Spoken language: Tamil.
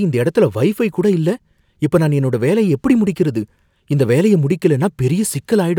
இந்த இடத்துல வைஃபை கூட இல்ல, இப்ப நான் என்னோட வேலைய எப்படி முடிக்கறது, இந்த வேலைய முடிகலைனா பெரிய சிக்கலாயிடும்.